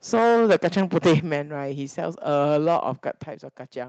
so the kacang-puteh man right he sells a lot of grab packs of kacang